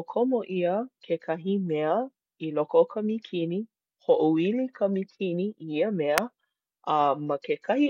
hoʻokomo ʻia kekahi mea i loko o ka mīkini. Hoʻoili ka mīkini i ia mea. A ma kekahi